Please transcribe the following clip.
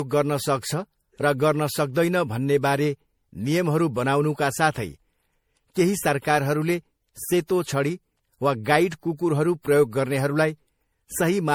गर्न सक्छ र गर्न सक्दैन भन्ने बारे नियमहरू बनाउनुका साथै, केही सरकारहरूले सेतो छडी वा गाइड कुकुरहरू प्रयोग गर्नेहरूलाई सही